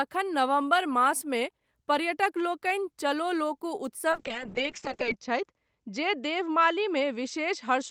तखन नवम्बर मासमे पर्यटक लोकनि चलो लोकू उत्सवकेँ देखि सकैत छथि जे देवमालीमे विशेष